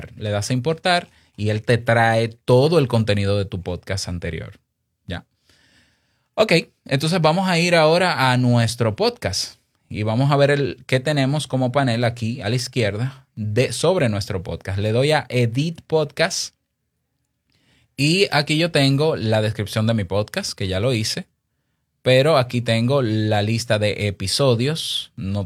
Le das a importar y él te trae todo el contenido de tu podcast anterior. ¿Ya? Ok, entonces vamos a ir ahora a nuestro podcast y vamos a ver el, qué tenemos como panel aquí a la izquierda de, sobre nuestro podcast. Le doy a Edit Podcast. Y aquí yo tengo la descripción de mi podcast, que ya lo hice. Pero aquí tengo la lista de episodios. No